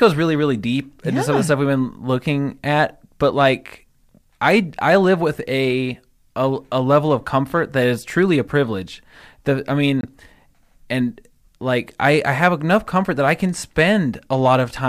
goes really, really deep into yeah. some of the stuff we've been looking at, but like I I live with a a, a level of comfort that is truly a privilege. The I mean, and like I, I have enough comfort that I can spend a lot of